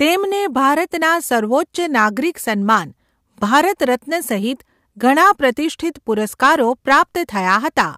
તેમને ભારતના સર્વોચ્ચ નાગરિક સન્માન, ભારત રત્ન સહિત ઘણા પ્રતિષ્ઠિત પુરસ્કારો પ્રાપ્ત થયા હતા.